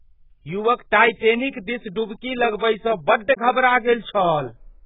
युवक टाइटैनिक दिस डुबकी लगबैसँ बड्ड घबरा गेल छल।